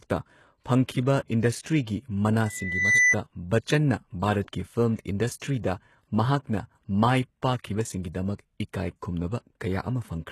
ꯐꯪꯈꯤꯕ ꯏꯟꯗꯁꯇ꯭ꯔꯤꯒꯤ ꯃꯅꯥꯁꯤꯡꯒꯤ ꯃꯊꯛꯇ, ꯕꯆꯆꯟꯅ ꯚꯥꯔꯠꯀꯤ ꯐꯤꯜꯝ ꯏꯟꯗꯁꯇ꯭ꯔꯤꯗ ꯃꯍꯥꯛꯅ ꯃꯥꯏ ꯄꯥꯛꯈꯤꯕꯁꯤꯡꯒꯤꯗꯃꯛ ꯏꯀꯥꯏ ꯈꯨꯝꯅꯕ ꯀꯌꯥ ꯑꯃ ꯐꯪꯈ꯭ꯔꯦ꯫